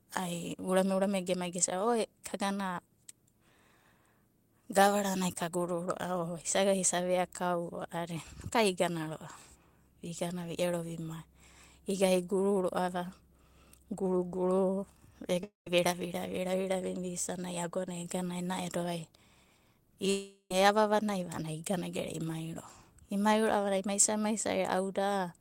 a'anai ura urameda gemai gesia ro'ava oi kagana gavarana kaguru o isaga isa veakau a'adina inokai igana ro'ava. Vigana iguru engana agona ega eava vanai va a'ani iganagere'a imairo'ava. Imai ro'ava a'anai maisarimaisari auda.